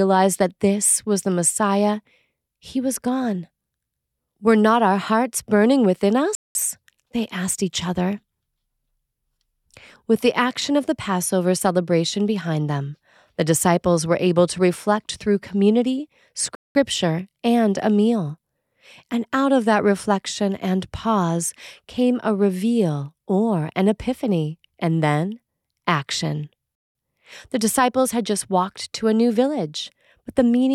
realized that this was the Messiah, he was gone. Were not our hearts burning within us? They asked each other. With the action of the Passover celebration behind them, the disciples were able to reflect through community, scripture, and a meal. And out of that reflection and pause came a reveal or an epiphany, and then action. The disciples had just walked to a new village, but the meaning